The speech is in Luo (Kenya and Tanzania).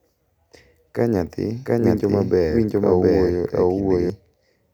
Ka nyathi winjo maber ka owuoyo e kindgi